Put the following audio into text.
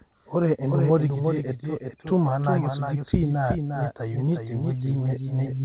ore endungoti kitii e tumor na kisuji pii na nitaiyuni te weuji neji